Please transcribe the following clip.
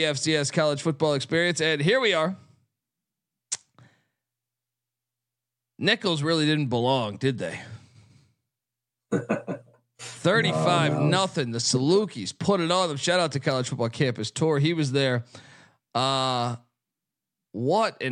fcs college football experience and here we are Nicholls really didn't belong did they 35 no, no. nothing. The Salukis put it on them. Shout out to College Football Campus Tour. He was there. Uh, what an